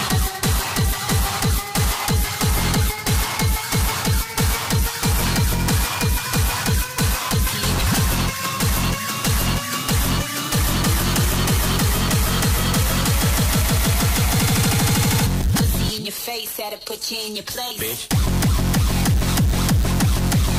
put in your place. Bitch.